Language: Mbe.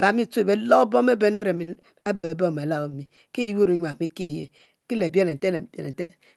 alo bom abe nu a're bom be lo mi, ki e’ yur nyuam e‘kiye bielen ten lebielenten